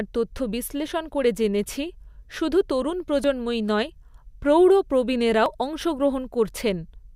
তথ্য বিশ্লেষণ করে জেনেছি, শুধু তরুণ প্রজন্মই নয়, প্রৌঢ় প্রবীণেরাও অংশগ্রহণ করছেন।